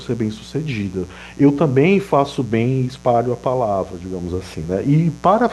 ser bem-sucedida. Eu também faço bem e espalho a palavra, digamos assim, né? E para